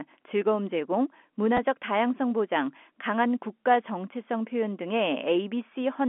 즐거움 제공, 문화적 다양성 보장, 강한 국가 정체성 표현 등의 ABC